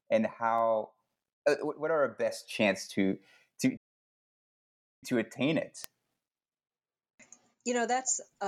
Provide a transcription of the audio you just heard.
and how? Uh, what are our best chance to to to attain it? You know, that's um,